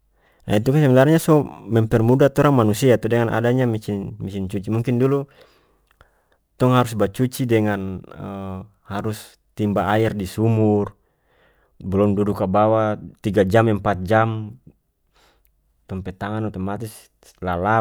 ah itu kan sebenarnya so mempermudah torang manusia to dengan adanya mecin- mesin cuci mungkin dulu tong harus bacuci dengan harus timba aer di sumur blom dudu kabawa tiga jam empat jam tong pe tangan otomatis lalah